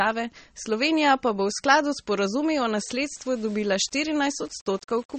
države, Slovenija pa bo v skladu s sporazumi o nasledstvu dobila štirinajst odstotkov